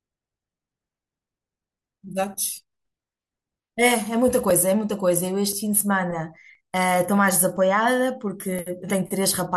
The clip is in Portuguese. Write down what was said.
Exato. É, é muita coisa, é muita coisa. Eu este fim de semana eh, estou mais desapoiada porque eu tenho três